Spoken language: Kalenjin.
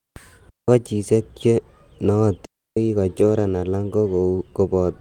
Togochisiek che nootin chekikochoran alan ko kou koboto